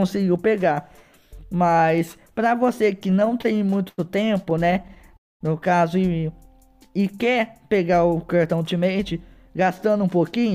conseguiu pegar. Mas para você que não tem muito tempo, né? No caso, e, e quer pegar o cartão Ultimate gastando um pouquinho,